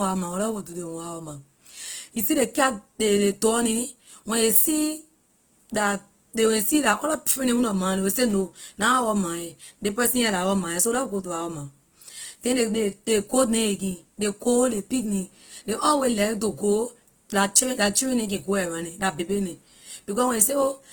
our ma leh go do ley one on our ma you see ley cat ley ley dog neh when ley see la when ley see la other friend neh own nor ma leh will say no na our ma here ley person here la our ma here so leh go to our ma then ley ley ley goat neh again ley goat ley pig neh ley always like to go la chi- la children neh can go around neh la baby neh because when ley say oh